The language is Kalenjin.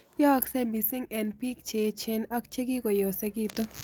Yaakse mising' eng' piik che echen ak chekikyosekitu